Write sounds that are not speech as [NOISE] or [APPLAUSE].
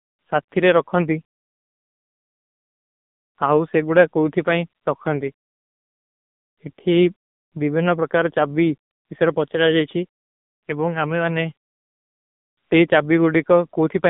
ସାଥିରେ ରଖନ ଦୀ, [HESITATION] ଆହୂ ସେ ଗୁଡେ କୋଈ ଥୀ ପାଇଂ ରଖନ ଦୀ। ଇତନୀ ବିବେନା ପ୍ରଗାର ଚାବୀ ଇସେରେ ପହୁଁଚ ରହା ଜାଈଶୀ। ଏବଂଗ ଆମ୍ଲେ ଵାନେ ସେ ଚାବୀ ଗୁଡେ କା କୋଈ ଥୀ ପାଇଂ